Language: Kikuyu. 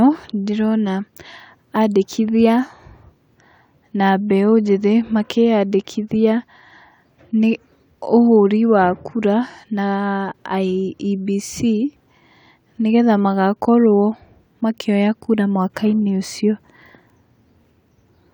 ndĩrona andĩkithia na mbeũ njĩthĩ makĩyandĩkithia nĩ ũhũri wa kũra na IEBC, nĩgetha magakorwo makĩoya kura mwaka-inĩ ũcio.